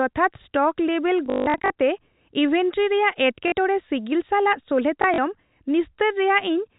ᱡᱚᱛᱷᱟᱛ ᱥᱴᱚᱠ ᱞᱮᱵᱷᱮᱞ ᱜᱚᱴᱟ ᱠᱟᱛᱮ ᱤᱱᱵᱷᱮᱱᱴᱨᱤ ᱨᱮᱭᱟᱜ ᱮᱴᱠᱮᱴᱚᱬᱮ ᱥᱤᱜᱤᱞ ᱥᱟᱞᱟᱜ ᱥᱚᱞᱦᱮ ᱛᱟᱭᱚᱢ ᱱᱤᱥᱛᱟᱹᱨ ᱨᱮᱭᱟᱜ ᱤᱧ